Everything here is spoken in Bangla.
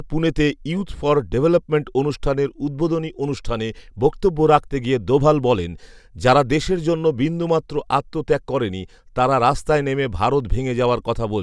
পুনেতে ইউথ ফর ডেভেলপমেন্ট অনুষ্ঠানের উদ্বোধনী অনুষ্ঠানে বক্তব্য রাখতে গিয়ে দোভাল বলেন, ‘যারা দেশের জন্য বিন্দুমাত্র আত্মত্যাগ করেনি তারা রাস্তায় নেমে ভারত ভেঙে যাওয়ার কথা